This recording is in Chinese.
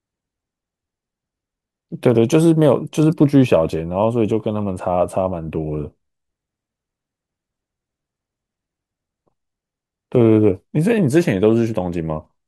对对，就是没有，就是不拘小节，然后所以就跟他们差差蛮多的。对对对，你之你之前也都是去东京吗？